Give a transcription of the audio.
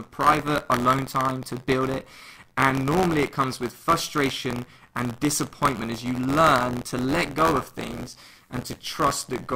private alone time to build it. And normally it comes with frustration and disappointment as you learn to let go of things and to trust that